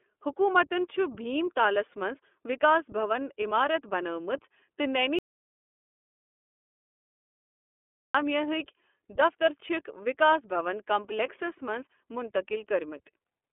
حکوٗمتن چھُ بھیم تالَس منٛز وکاس بھون عمارت بنٲومٕژ تہٕ نینی انتظامیہ ہکۍ دفتر چھِكھ وکاس بھون کمپلیکسَس منٛز منتقٕل کٔرۍمٕتۍ۔